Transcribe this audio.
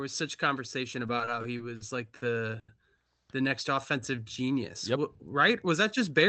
was such conversation about how he was like the the next offensive genius. Yep. right? Was that just Bears